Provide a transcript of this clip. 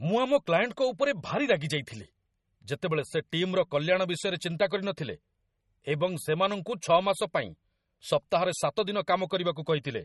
ମୁଁ ଆମ କ୍ଲାଏଣ୍ଟଙ୍କ ଉପରେ ଭାରି ରାଗିଯାଇଥିଲି, ଯେତେବେଳେ ସେ ଟିମ୍‌ର କଲ୍ୟାଣ ବିଷୟରେ ଚିନ୍ତା କରିନଥିଲେ ଏବଂ ସେମାନଙ୍କୁ ୬ ମାସ ପାଇଁ ସପ୍ତାହରେ ୭ ଦିନ କାମ କରିବାକୁ କହିଥିଲେ।